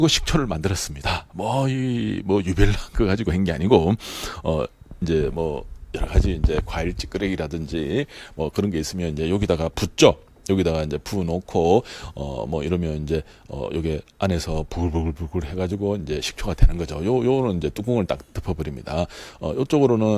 식초를 만들었습니다. 뭐, 이, 뭐, 유별난 거 가지고 한 게 아니고, 어, 이제 뭐, 여러 가지 이제 과일 찌끄레기라든지 뭐 그런 게 있으면 이제 여기다가 붓죠. 여기다가 이제 부어놓고 어 뭐 이러면 이제 어 여기 안에서 부글부글부글 해가지고 이제 식초가 되는 거죠. 요 요는 이제 뚜껑을 딱 덮어버립니다. 어 요쪽으로는